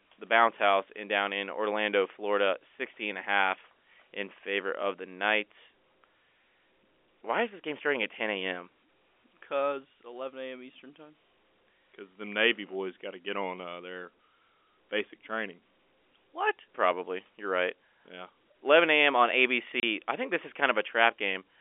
the bounce house and down in Orlando, Florida, 16 and a half in favor of the Knights. Why is this game starting at 10 a.m.? Because 11 a.m. Eastern time. Because the Navy boys got to get on uh, their basic training. What? Probably. You're right. Yeah. 11 a.m. on ABC. I think this is kind of a trap game.